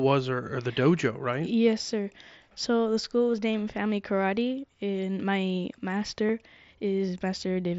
was or, or the dojo, right? Yes, sir. So the school was named Family Karate, and my master is Master David